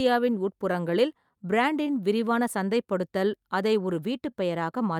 இந்தியாவின் உட்புறங்களில் பிராண்டின் விரிவான சந்தைப்படுத்தல் அதை ஒரு வீட்டுப் பெயராக